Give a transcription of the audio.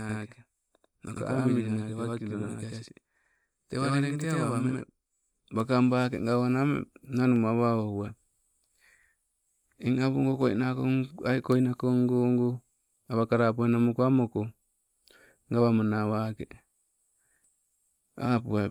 nake, naka amili nake wakilo nake asing. Te walege te awameng, wakang waake gawonaa meng nanuma awa owuai, eng awo goo koi nakoo, ai koina kong oh goo awa kalapuwainamokoo gawamanaa wake apuwai,